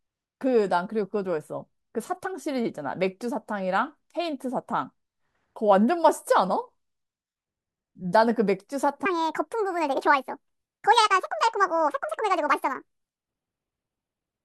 그, 난 그리고 그거 좋아했어. 그 사탕 시리즈 있잖아. 맥주 사탕이랑 페인트 사탕. 그거 완전 맛있지 않아? 나는 그 맥주 사탕의 거품 부분을 되게 좋아했어. 거기가 약간 새콤달콤하고 새콤새콤해가지고 맛있잖아.